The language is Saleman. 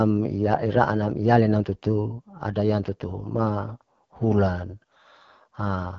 iyairaannam iyalinam tutu adayang tutuma hulan